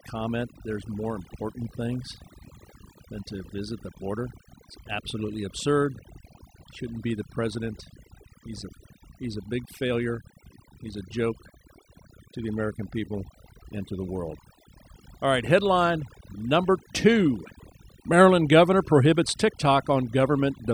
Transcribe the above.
comment there's more important things than to visit the border. It's absolutely absurd. He shouldn't be the president. He's a he's a big failure. He's a joke to the American people into the world. All right, headline number two Maryland governor prohibits TikTok on government